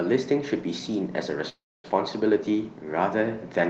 listing should be seen as A responsibility rather than